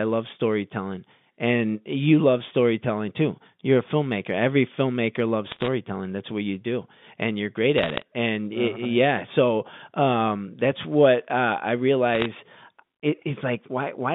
love storytelling, and you love storytelling too. You're a filmmaker. Every filmmaker loves storytelling. That's what you do, and you're great at it. And it, uh-huh. yeah, so um, that's what uh, I realize. It, it's like why why